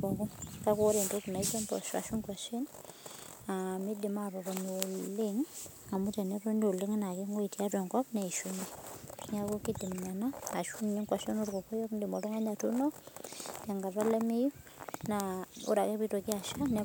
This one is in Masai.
atopoki kake ore entoki naijio mboshok oo nkwashen midim atotoni oleng amu tenetoni oleng tiatua enkop naa kenguoi ninyiala neeku kidim ninye atotone enaa nkwashen orkokoyok tenkata olamei naa kidim atopoku tenesha